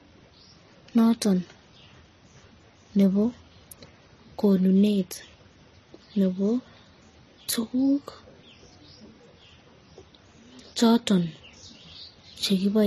noton nebo tukuk choton